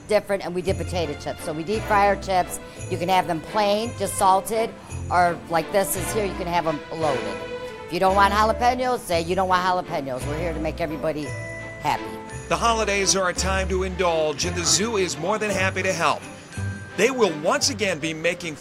different and we did potato chips. So we deep fry our chips. You can have them plain, just salted, or like this is here, you can have them loaded. If you don't want jalapenos, say you don't want jalapenos. We're here to make everybody happy. The holidays are a time to indulge, and the zoo is more than happy to help. They will once again be making